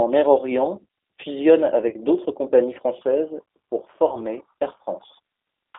En Air Orient fusionne avec d’autres compagnies françaises pour former Air France.